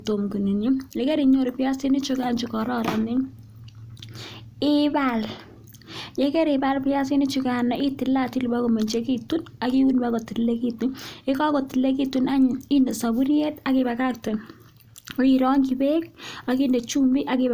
chetom konunio, yekerinyoru biasinichukan chuu kororonen ibaal, yekeribal biasinichukan itilatil ibo komeng'ekitun ak iuun bakotililekitun, yekokotililekitun anyun inde soburiet ak ibakakte okirongyi beek ak inde chumbik ak